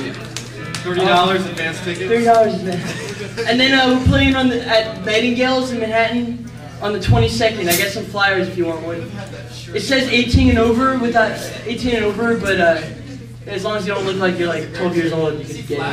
8. Thirty dollars um, advance tickets. Thirty dollars advance. and then uh, we're playing on the, at Nightingales in Manhattan on the 22nd. I got some flyers if you want one. It says 18 and over without 18 and over, but uh, as long as you don't look like you're like 12 years old, you can get